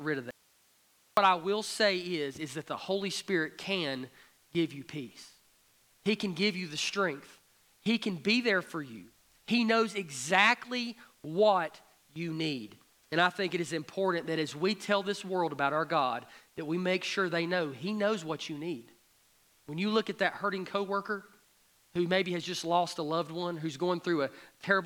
rid of what I will say is, is that the Holy Spirit can give you peace. He can give you the strength. He can be there for you. He knows exactly what you need. And I think it is important that as we tell this world about our God, that we make sure they know He knows what you need. When you look at that hurting coworker who maybe has just lost a loved one, who's going through a terrible